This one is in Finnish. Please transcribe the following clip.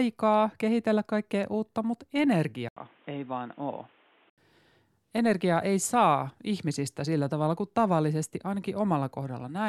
aikaa kehitellä kaikkea uutta, mutta energiaa ei vaan ole energiaa ei saa ihmisistä sillä tavalla kuin tavallisesti, ainakin omalla kohdalla näin,